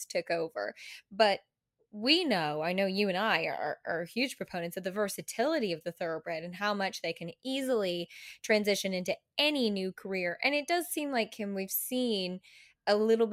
took over. But we know, I know you and I are, are, huge proponents of the versatility of the thoroughbred and how much they can easily transition into any new career. And it does seem like, Kim, we've seen a little